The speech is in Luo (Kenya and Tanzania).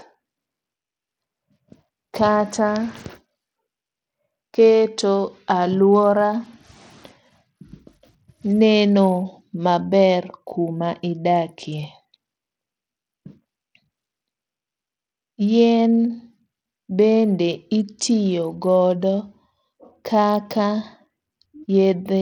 Kata keto alwora neno maber kuma idakie. Yien bende itiyo godo kaka yedhe